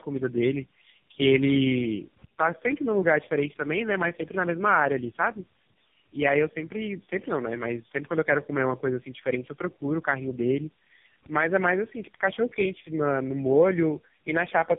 comida dele, que ele tá sempre num lugar diferente também, né? Mas sempre na mesma área ali, sabe? E aí eu sempre, sempre não, né? Mas sempre quando eu quero comer uma coisa assim diferente, eu procuro o carrinho dele. Mas é mais assim, tipo cachorro quente na- no, molho e na chapa